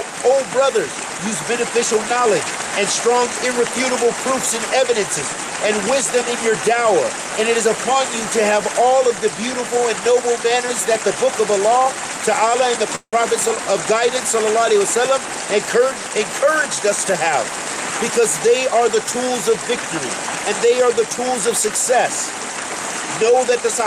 oh brothers, use beneficial knowledge and strong irrefutable proofs and evidences and wisdom in your dawah. And it is upon you to have all of the beautiful and noble manners that the book of Allah Ta'ala and the Prophet of guidance Alaihi encouraged, encouraged us to have because they are the tools of victory and they are the tools of success. Know that the